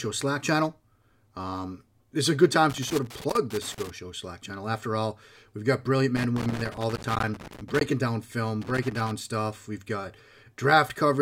Show Slack channel. Um, this is a good time to sort of plug the Scho Show Slack channel. After all, we've got brilliant men and women in there all the time, breaking down film, breaking down stuff. We've got draft coverage